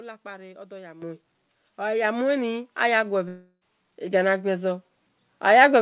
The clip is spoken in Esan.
odoyamuen ogha mueni ayaguibhi eghina-guezor